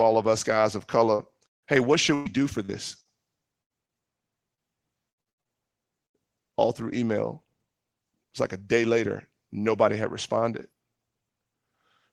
all of us guys of color. Hey, what should we do for this? All through email. It's like a day later, nobody had responded.